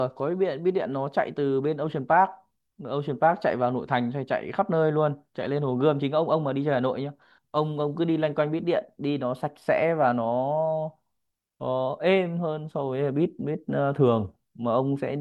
có bít điện bít điện nó chạy từ bên Ocean Park Ocean Park chạy vào nội thành chạy chạy khắp nơi luôn chạy lên Hồ Gươm chính ông ông mà đi chơi Hà Nội nhá ông ông cứ đi loanh quanh bít điện đi nó sạch sẽ và nó Ờ, êm hơn so với buýt buýt ờ, thường mà ông sẽ